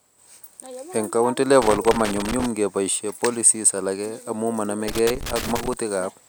Eng county level komanyumnyum keboisie policies alage amu manamegei ak makutikab